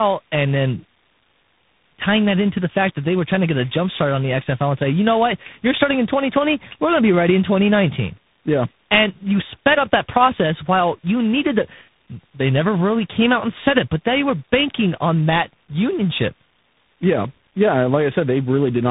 and then tying that into the fact that they were trying to get a jump start on the XFL and say, you know what, you're starting in 2020, we're going to be ready in 2019. Yeah. And you sped up that process while you needed to they never really came out and said it, but they were banking on that unionship. Yeah. Yeah, like I said, they really did